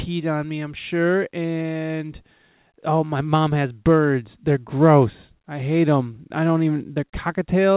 peed on me, I'm sure. And oh, my mom has birds. They're gross. I hate them. I don't even, they're cockatiels